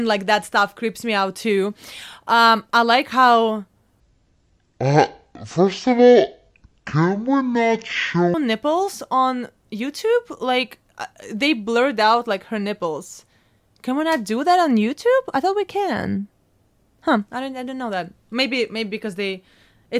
Like that stuff creeps me out too. Um, I like how uh, first of all, can we not show nipples on YouTube? Like uh, they blurred out like her nipples. Can we not do that on YouTube? I thought we can. Huh? I didn't. I didn't know that. Maybe maybe because they, it's